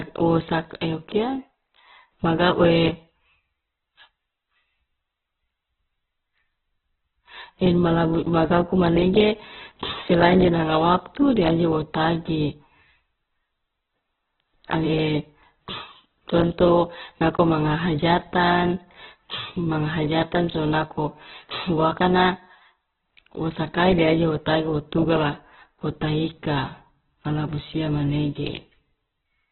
sak- wo sak- o kia ma ga- ma labu ma gauku manege selain de nanga waktu de aje wo tagi, ange contoh, nako manga hajatan manga hajatan so nako wa akana wo sakai de aje wo tagi wo tugala, kota ika ma labu siam manege,